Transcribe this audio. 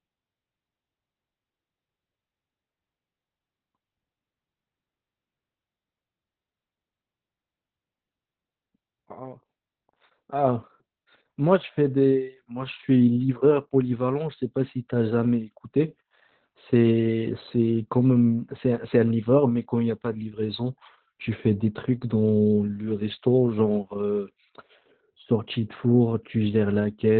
Ah, Ah, moi, je fais des, moi, je suis livreur polyvalent. Je sais pas si tu as jamais écouté. C'est, c'est comme, c'est, c'est un livreur, mais quand il n'y a pas de livraison, tu fais des trucs dans le resto, genre euh, sortie de four, tu gères la caisse,